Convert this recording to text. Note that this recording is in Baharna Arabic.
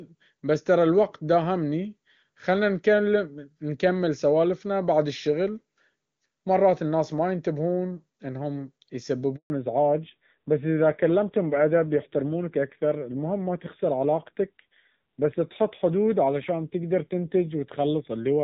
بس ترا الوقت داهمني، خلنا نكمل سوالفنا بعد الشغل." مرات الناس ما ينتبهون إنهم يسببون إزعاج، بس إذا كلمتهم بأدب، يحترمونك أكثر. المهم ما تخسر علاقتك، بس تحط حدود عشان تقدر تنتج وتخلص اللي